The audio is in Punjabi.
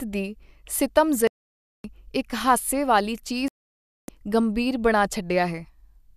ਦੀ ਸਿਤਮ-ਜ਼ਰੀਫੀ ਇਕ ਹਾਸੇ ਵਾਲੀ ਚੀਜ਼ ਗੰਭੀਰ ਬਣਾ ਛਡਿਆ ਹੈ.